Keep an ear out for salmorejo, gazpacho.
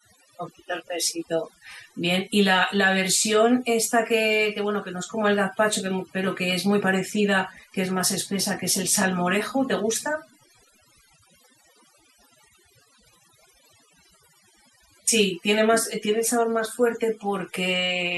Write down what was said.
un poquito el pesito. Bien, y la, la versión esta que, que, bueno, que no es como el gazpacho, que mu- pero que es muy parecida, que es más espesa, que es el salmorejo, ¿te gusta? Sí, tiene más, eh, tiene el sabor más fuerte porque,